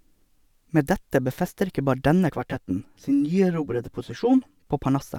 Med dette befester ikke bare denne kvartetten sin nyerobrede posisjon på parnasset.